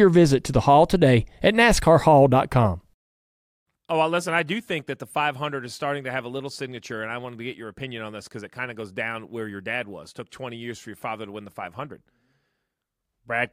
your visit to the hall today at NASCARHall.com. Oh, well, listen, I do think that the 500 is starting to have a little signature, and I wanted to get your opinion on this because it kind of goes down where your dad was. took 20 years for your father to win the 500. Brad